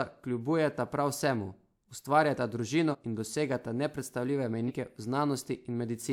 kljubujeta prav vsemu, ustvarjata družino in dosegata nepredstavljive mejnike v znanosti in medicini.